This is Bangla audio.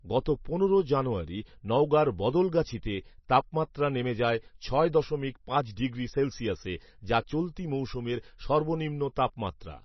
গত পনেরো জানুয়ারি নওগাঁর বদলগাছীতে তাপমাত্রা নেমে যায় ছয় দশমিক পাঁচ ডিগ্রি সেলসিয়াসে, যা চলতি মৌসুমের সর্বনিম্ন তাপমাত্রা